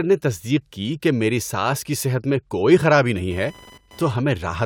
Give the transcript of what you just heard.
نے تصدیق کی کہ میری ساس کی صحت میں کوئی خرابی نہیں ہے تو ہمیں راحت